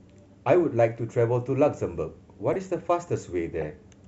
I would like to travel to Luxembourg what is the fastest way there